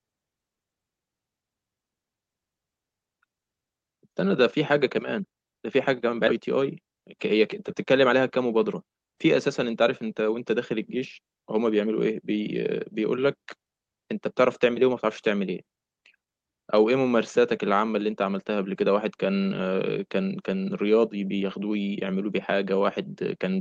استنى ده في حاجه كمان ده في حاجه كمان بعيدا الاي تي اي هي ك- انت بتتكلم عليها كمبادره في اساسا انت عارف انت وانت داخل الجيش هما بيعملوا ايه بي... بيقول لك انت بتعرف تعمل ايه وما بتعرفش تعمل ايه او ايه ممارساتك العامة اللي انت عملتها قبل كده واحد كان آه، كان كان رياضي بياخدوه يعملوا بيه حاجة واحد كان